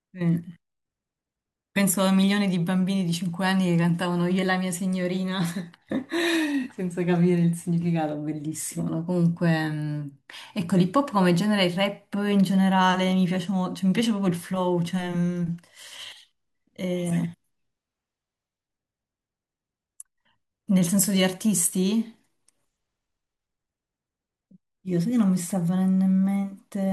Sì. Penso a milioni di bambini di 5 anni che cantavano Io e la mia signorina senza capire il significato, bellissimo, no? Comunque, mh, ecco, l'hip hop come genere, il rap in generale, mi piace, mo- cioè, mi piace proprio il flow, cioè, mh, eh, nel senso di artisti, io so che non mi sta venendo in mente,